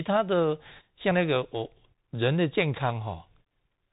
他的像那个我人的健康哈，